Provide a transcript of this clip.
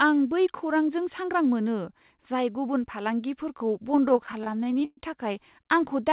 आं बै खौरांजों सांग्रां मोनो, जाय गुबुन फालांगिफोरखौ बन्द खालामनायनि थाखाय आंखौ